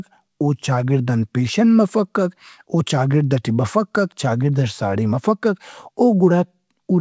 او چاگِڑد ان پیشن مفکک۔ او چاگڑد ئٹے بفکک، چاگڑد ئٹے ساڑی مفکک۔ او گڑا